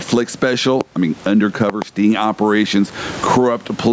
Netflix special. I mean, undercover sting operations, corrupt police